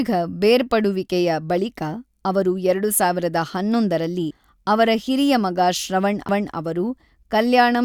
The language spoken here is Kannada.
ಬೇರ್ಪಡುವಿಕೆಯ ಬಳಿಕ, ಅವರು ಎರಡು ಸಾವಿರದ ಹನ್ನೊಂದರಲ್ಲಿ ಅವರ ಹಿರಿಯ ಮಗ ಶ್ರವಣ್ ಅವರು ಕಲ್ಯಾಣಂ